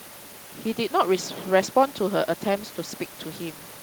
he did not respond to her attempts to speak to him